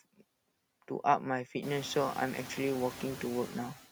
to up my fitness so I'm actually walking to work now